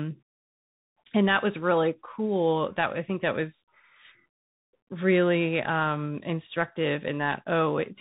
and that was really cool that i think that was really um, instructive in that oh it,